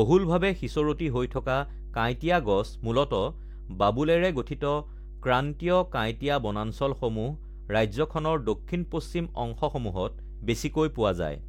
বহুলভাৱে সিঁচৰতি হৈ থকা কাঁইটীয়া গছ, মূলতঃ বাবুলেৰে গঠিত ক্ৰান্তীয় কাঁইটীয়া বনাঞ্চলসমূহ ৰাজ্যখনৰ দক্ষিণ-পশ্চিম অংশসমূহত বেছিকৈ পোৱা যায় ৷